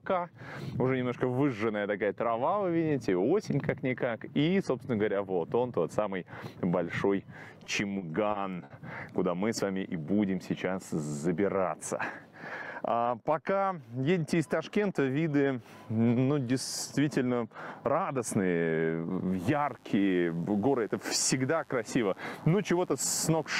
пока. Уже немножко выжженная такая трава, вы видите, осень как-никак. И, собственно говоря, вот он, тот самый большой чимган, куда мы с вами и будем сейчас забираться. А, пока едете из Ташкента, виды ну, действительно радостные, яркие. Горы – это всегда красиво. Но ну, чего-то сногсшибательного,